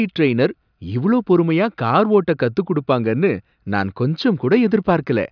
Trainer இவ்ளோ பொறுமையா car ஓட்ட கத்துக்குடுப்பாங்கன்னு நான் கொஞ்சம்கூட எதிர்பார்க்கல!